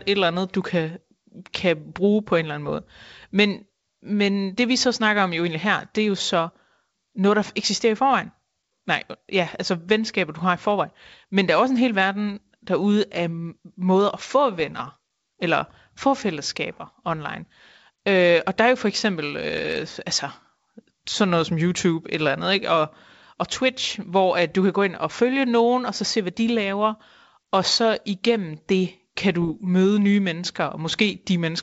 et eller andet, du kan, kan bruge på en eller anden måde. Men, men det vi så snakker om jo egentlig her, det er jo så noget, der eksisterer i forvejen. Nej, ja, altså venskaber, du har i forvejen. Men der er også en hel verden derude af måder at få venner, eller få fællesskaber online. Øh, og der er jo for eksempel øh, altså, sådan noget som YouTube eller andet, ikke? Og, og Twitch, hvor at du kan gå ind og følge nogen, og så se, hvad de laver, og så igennem det kan du møde nye mennesker, og måske de mennesker,